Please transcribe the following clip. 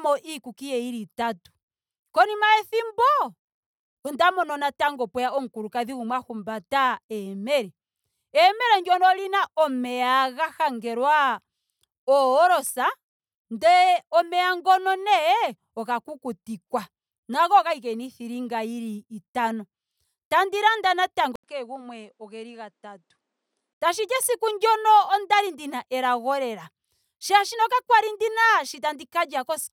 mo iikukyi ye yili itatu. Konima yethimbo onda mono natango pweya omukulukadhi gumwe a humbata eyemele. Eyemele ndyono olina omeya ga hangelwa ooros. ndele omeya ngono nee oga kukutikwa. Nago okwali gena iithilinga itano. Tandi landa natango kehe gumwe ogeli gatatu. Tashiti esiku ndyono okwali ndina elago lela. Molwaashoka kandali ndina shoka tandi ka lya